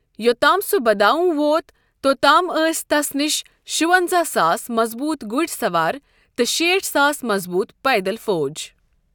یوتام سُہ بداوں ووت، توتام ٲسۍ تس نِش شُونٛزا ساس مَضبوٗط گوڈۍ سَوار تہٕ شیٖٹھ ساس مَضبوٗط پیدل فوج ۔